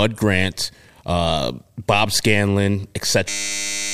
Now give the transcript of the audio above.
Mud Grant, uh, Bob Scanlan, et cetera,